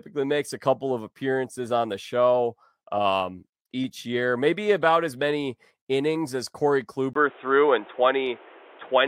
typically makes a couple of appearances on the show um, each year, maybe about as many innings as Corey Kluber threw in 2020